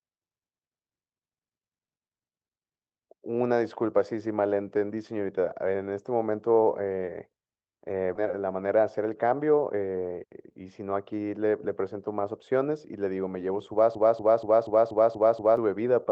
Una disculpa, sí, sí, malentendí, señorita. En este momento eh, eh, manera- la manera de hacer el cambio eh, y si no, aquí le, le presento más opciones y le digo, me llevo su vaso, su bebida